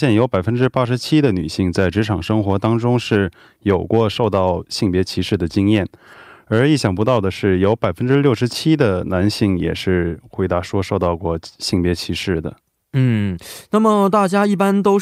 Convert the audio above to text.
现有百分之八十七的女性在职场生活当中是有过受到性别歧视的经验，而意想不到的是，有百分之六十七的男性也是回答说受到过性别歧视的。嗯，那么大家一般都